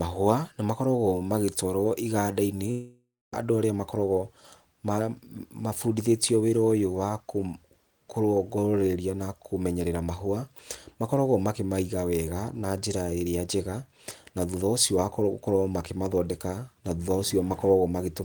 mahũa, nĩ makoragũo magĩtwarwo iganda-inĩ andũ arĩa makoragwo mabundithĩtio wĩra ũyũ wa kũrongoreria na kũmenyerera mahũa makoragwo makĩmaiga wega na njĩra ĩrĩa njega. Na thutha ũcio wa gũkorwo makĩmathondeka na thutha ũcio makoragwo magĩtũmĩka